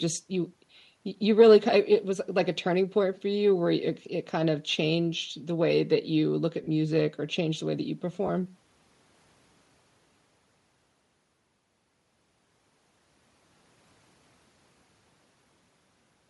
just, you, you really, it was like a turning point for you where it, it kind of changed the way that you look at music or changed the way that you perform?